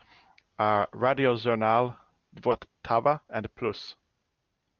are Radiožurnál, Dvojka, Vltava and Plus.